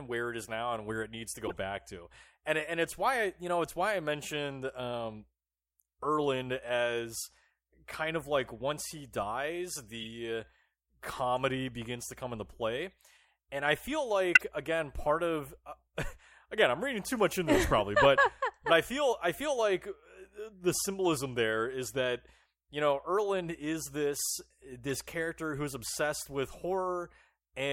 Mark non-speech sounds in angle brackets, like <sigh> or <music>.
where it is now, and where it needs to go back to. And and it's why I, you know, it's why I mentioned um, Erland as kind of like once he dies, the uh, comedy begins to come into play. And I feel like again, part of uh, <laughs> again, I'm reading too much into this probably, but <laughs> but I feel I feel like uh, the symbolism there is that you know, Erland is this this character who's obsessed with horror